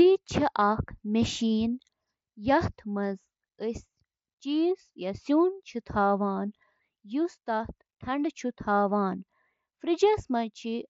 چھِ فرج کِس أنٛدرِمِس حصہٕ پٮ۪ٹھ گرمی ہٹاونہٕ خٲطرٕ